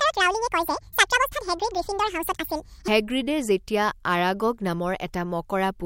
ৰাউলিঙে কয় যে ছাত্ৰাৱস্থাত হেগ্ৰিড গ্ৰীফিন্দৰ হাউছত আছিল হেগ্ৰিডে যেতিয়া আৰাগগ নামৰ এটা মকৰা